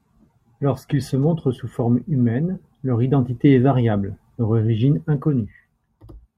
Lorsqu’ils se montrent sous forme humaine, leur identité est variable, leur origine inconnue.